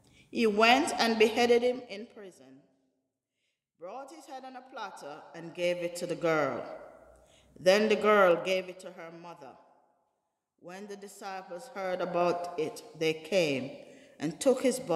He went and beheaded him in prison brought his head on a platter and gave it to the girl. Then the girl gave it to her mother. When the disciples heard about it, they came and took his